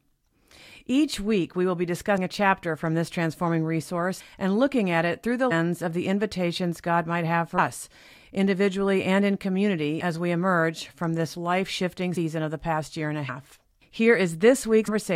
Each week, we will be discussing a chapter from this transforming resource and looking at it through the lens of the invitations God might have for us, individually and in community, as we emerge from this life shifting season of the past year and a half. Here is this week's conversation